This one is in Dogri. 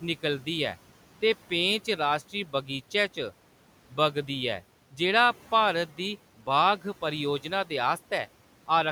निकलदी ऐ ते पेंच राश्ट्री बगीचै च बगदी ऐ जेह्‌‌ड़ा भारत दी बाघ परियोजना दे आस्तै